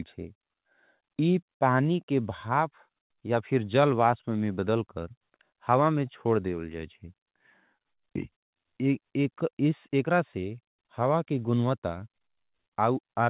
चे। इ पानी के भाफ या फिर जल वास्म में बदल कर, हावा में छोड़ देवल जायचे। इस एकरा से हावा के गुणवता